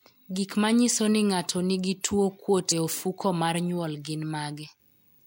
Gik manyiso ni ng'ato nigi tuwo kuot e ofuko mar nywol gin mage?